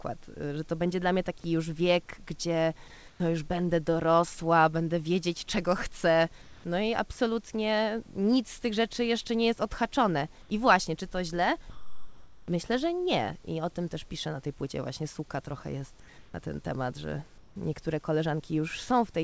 yy, że to będzie dla mnie taki już wiek, gdzie no już będę dorosła, będę wiedzieć, czego chcę. No i absolutnie nic z tych rzeczy jeszcze nie jest odhaczone. I właśnie, czy to źle? Myślę, że nie. I o tym też piszę na tej płycie właśnie suka trochę jest na ten temat, że niektóre koleżanki już są w tej